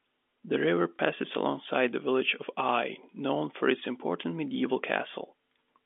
The river passes alongside the village of Eye, known for its important medieval castle.